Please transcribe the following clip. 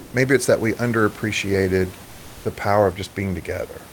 maybe it's that we underappreciated the power of just being together.